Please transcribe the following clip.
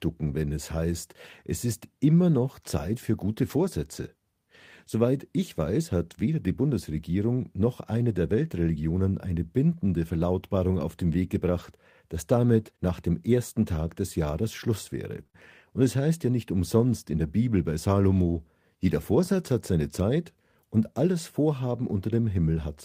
wegducken, wenn es heißt, es ist immer noch Zeit für gute Vorsätze. Soweit ich weiß, hat weder die Bundesregierung noch eine der Weltreligionen eine bindende Verlautbarung auf den Weg gebracht, dass damit nach dem ersten Tag des Jahres Schluss wäre. Und es heißt ja nicht umsonst in der Bibel bei Salomo, jeder Vorsatz hat seine Zeit und alles Vorhaben unter dem Himmel hat